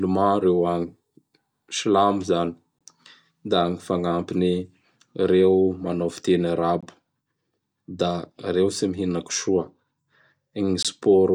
reo agny, silamo zany. Da gn fagnampiny, reo manao fiteny Arabo. Da reo tsy mihina kisoa. Gn spôro